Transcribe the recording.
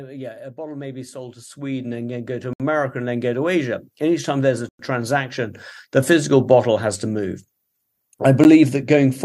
then yeah a bottle may be sold to sweden and then go to america and then go to asia and each time there's a transaction the physical bottle has to move i believe that going